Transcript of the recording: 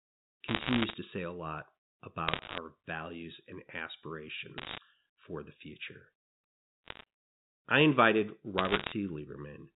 continues to say a lot about our values and aspirations for the future. I invited Robert C. Lieberman